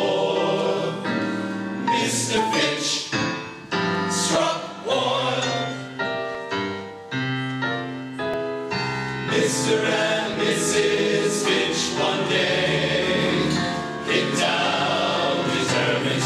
Mr. and Mrs. Fitch one day. Kicked out, determined